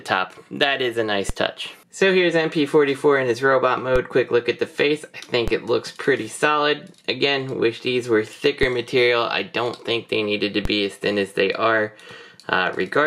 top. That is a nice touch. So here's MP44 in its robot mode. Quick look at the face. I think it looks pretty solid. Again, wish these were thicker material. I don't think they needed to be as thin as they are uh,